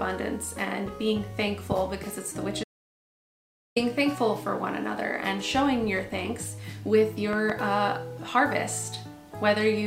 abundance and being thankful because it's the witch's being thankful for one another and showing your thanks with your uh, harvest, whether you